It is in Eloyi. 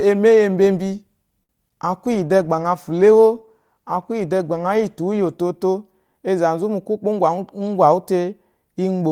emeyi mebi mebi akuye de ba ngha fulo ewo, iyi de gba iyihye iyototo ezanzu mu kwupu ngwawute igbo